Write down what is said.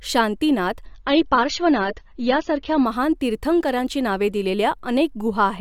शांतिनाथ आणि पार्श्वनाथ यासारख्या महान तीर्थंकरांची नावे दिलेल्या अनेक गुहा